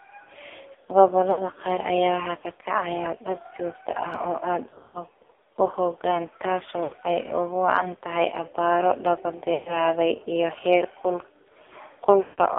Gobollada qaar ayaa waxaa ka kacaya dab joogto ah oo aad u xooggan taasoo ay ugu wacan tahay abaaro daba dheeraaday iyo heer kulka